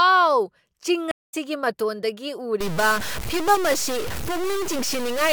ꯋꯥꯎ! ꯆꯤꯡ ꯑꯁꯤꯒꯤ ꯃꯇꯣꯟꯗꯒꯤ ꯎꯔꯤꯕ ꯐꯤꯚꯝ ꯑꯁꯤ ꯄꯨꯛꯅꯤꯡ ꯆꯤꯡꯁꯤꯟꯅꯤꯡꯉꯥꯏ